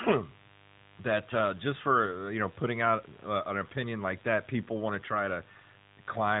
that uh, just for, you know, putting out uh, an opinion like that, people want to try to climb